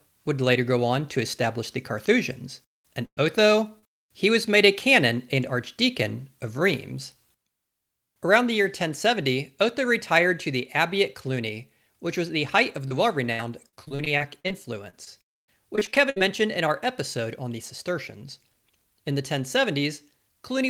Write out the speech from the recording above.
would later go on to establish the Carthusians. And Otho, he was made a canon and archdeacon of Rheims. Around the year 1070, Otho retired to the abbey at Cluny, which was the height of the well renowned Cluniac influence, which Kevin mentioned in our episode on the Cistercians. In the 1070s, Cluny